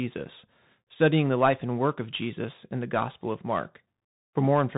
Jesus, studying the life and work of Jesus in the Gospel of Mark. For more